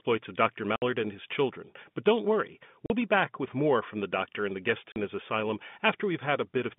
exploits of Dr. Mallard and his children, but don't worry, we'll be back with more from the doctor and the guests in his asylum after we've had a bit of